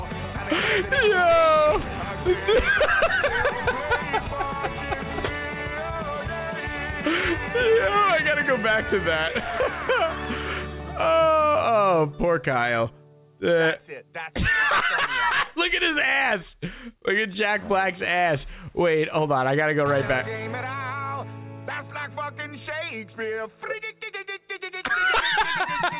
Yo, I gotta go back to that. oh, oh, poor Kyle. That's it. That's it. Look at his ass. Look at Jack Black's ass. Wait, hold on. I gotta go right back. That's like fucking Shakespeare. Freaky, you know